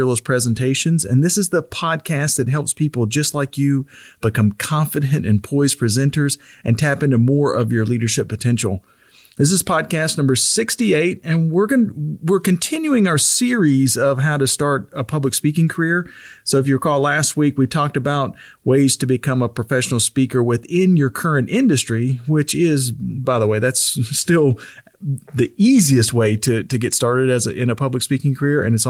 Fearless Presentations, and this is the podcast that helps people just like you become confident and poised presenters and tap into more of your leadership potential. This is podcast number 68, and we're going we're continuing our series of how to start a public speaking career. So if you recall last week, we talked about ways to become a professional speaker within your current industry, which is, by the way, that's still the easiest way to to get started as a, in a public speaking career, and it's